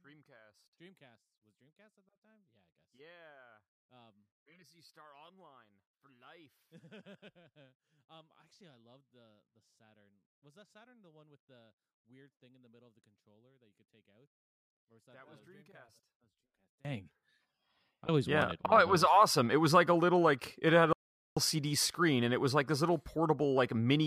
Dreamcast, Dreamcast was Dreamcast at that time. Yeah, I guess. Yeah. Um, Phantasy Star Online for life. um, actually, I loved the the Saturn. Was that Saturn the one with the weird thing in the middle of the controller that you could take out? Was that, that, was that, Dreamcast. Dreamcast. That was Dreamcast. Dang. I always yeah. wanted. Oh, it was awesome. It was like a little like it had a LCD screen and it was like this little portable like mini